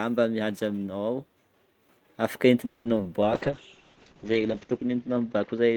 lamba mihaja aminao, afaka entinao miboaka zegny lamba tokony ho entinao miboaka fa za io